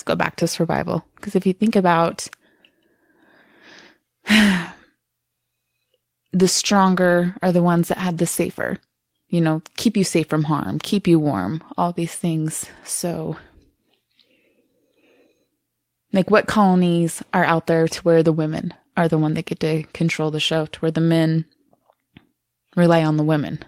go back to survival because if you think about the stronger are the ones that had the safer, you know, keep you safe from harm, keep you warm, all these things. So like what colonies are out there to where the women are the one that get to control the show, to where the men rely on the women